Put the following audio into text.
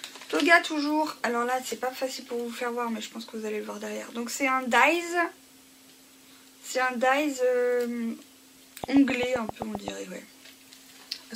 Toga toujours. Alors là, c'est pas facile pour vous faire voir, mais je pense que vous allez le voir derrière. Donc c'est un Dies c'est un dies onglet euh, un peu on dirait, ouais.